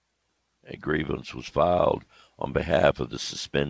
A grievance was filed on behalf of the suspended